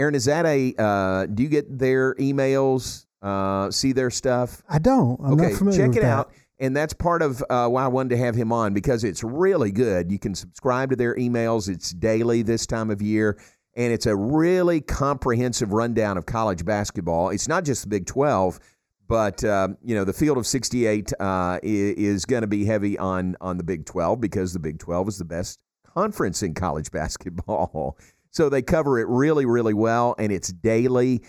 Aaron, is that a, uh, do you get their emails, uh, see their stuff? I don't. I'm okay, check it that. out. And that's part of uh, why I wanted to have him on because it's really good. You can subscribe to their emails, it's daily this time of year and it's a really comprehensive rundown of college basketball. It's not just the Big 12, but um, you know, the field of 68 uh, is going to be heavy on on the Big 12 because the Big 12 is the best conference in college basketball. So they cover it really, really well, and it's daily.